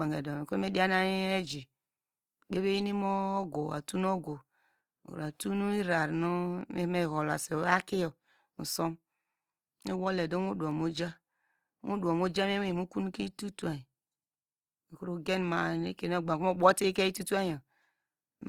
oqbanke do mekreme dianany meji, me kpevinu imo ogu, atun ogu imo irara nu evomo holase akiyo, usom, uwodowu mu jumuiwin, mu konke ututum mokro gen ma- a, ekrono ogbanke mu botike ututayor ma